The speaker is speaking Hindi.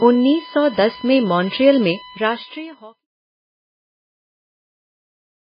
उन्नीस सौ दस में मॉन्ट्रियल में राष्ट्रीय हॉकी एसोसिएशन या एन एच ए का